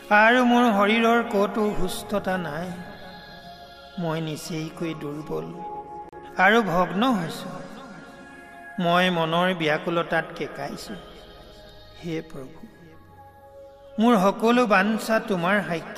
আৰু মোৰ শৰীৰৰ ক'তো সুস্থতা নাই মই নিচেইকৈ দুৰ্বল আৰু ভগ্ন হৈছোঁ মই মনৰ ব্যাকুলতাত কেঁকাইছোঁ হে প্ৰভু মোৰ সকলো বাঞ্ছা তোমাৰ সাক্ষাতে